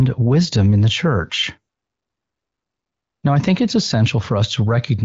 wisdom in the church. Now, I think it's essential for us to recognize